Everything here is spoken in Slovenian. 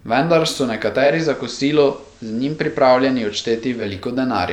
Vendar so nekateri za kosilo z njim pripravljeni odšteti veliko denarja.